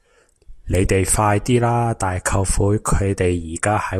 你哋快啲啦!大舅父佢哋而家喺